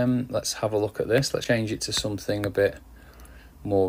um, let's have a look at this let's change it to something a bit more